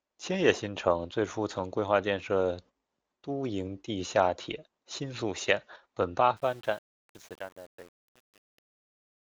千叶新城最初曾规划建设都营地下铁新宿线本八幡站至此站的北千叶线。